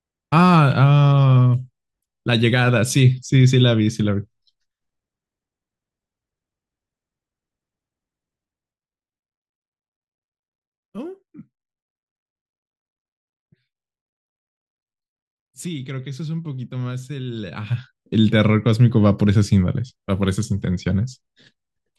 Ah, ah, la llegada, sí, sí, sí la vi, sí la vi. Oh, Sí, creo que eso es un poquito más el, ah, el terror cósmico va por esas índoles, va por esas intenciones.